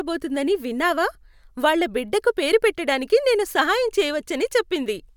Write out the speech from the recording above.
పుట్టబోతోందని విన్నావా? వాళ్ల బిడ్డకు పేరు పెట్టటానికి నేను సహాయం చెయ్యవచ్చని చెప్పింది.